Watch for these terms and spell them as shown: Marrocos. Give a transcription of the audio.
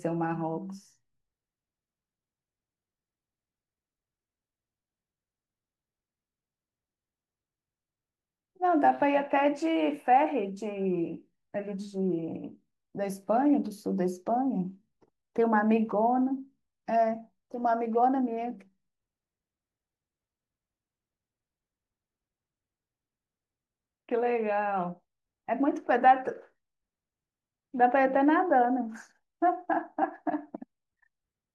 o Marrocos. Não, dá para ir até de ferry, de, ali de, da Espanha, do sul da Espanha. Tem uma amigona, é, tem uma amigona minha, que legal. É muito, pe- dá, dá para ir até nadando,